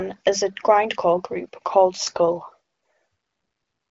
as a grindcore group called Skull.